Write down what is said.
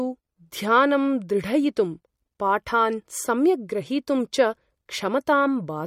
ध्यानं द्रढयितुं, पाठान् सम्यक् ग्रहीतुं च क्षमतां